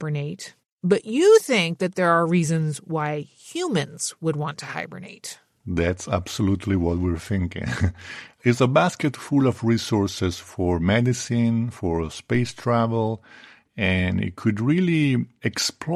hibernate, but you think that there are reasons why humans would want to hibernate. That's absolutely what we're thinking. it's a basket full of resources for medicine, for space travel, and it could really exploit